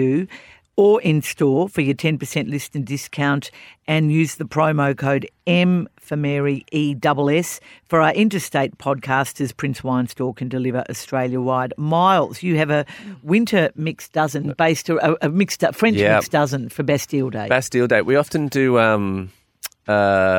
or in store for your 10% list and discount and use the promo code M for Mary E S for our interstate podcasters. Prince Wine Store can deliver Australia wide. Myles, you have a winter mixed dozen based a, a mixed up French yeah. mixed dozen for Bastille Day. Bastille Day. We often do. Um, uh,